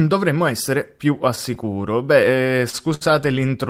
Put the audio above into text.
dovremmo essere più al sicuro. Beh, eh, scusate